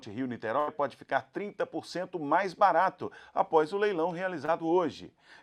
Rio-Niterói pode ficar 30% mais barato após o leilão realizado hoje.